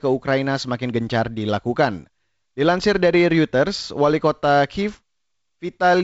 ke Ukraina semakin gencar dilakukan. Dilansir dari Reuters, wali kota Kiev,